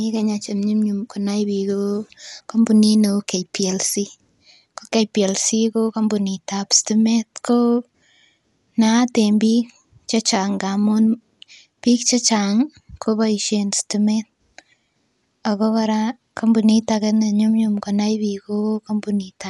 Kenya chenyumnyum konai biik ko kampunit neu Kenya Power Lighting Company ko Kenya Power Lighting Company ko kampunit ab stimet ko naat en biik chechang ngamun biik chechang koboisien stimet ako kora kampunit ake nenyumnyum konai biik ko kampunit